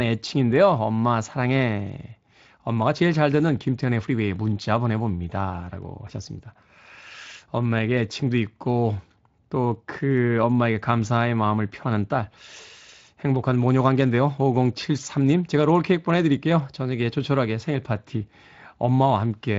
애칭인데요. 엄마 사랑해. 엄마가 제일 잘 듣는 김태현의 프리웨이 문자 보내봅니다. 라고 하셨습니다. 엄마에게 애칭도 있고, 또그 엄마에게 감사의 마음을 표하는 딸. 행복한 모녀 관계인데요. 5073님, 제가 롤케이크 보내드릴게요. 저녁에 조촐하게 생일 파티 엄마와 함께